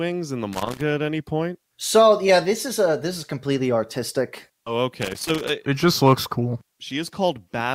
wings in the manga at any point? So yeah, this is a this is completely artistic. Oh, okay. So uh, it just looks cool. She is called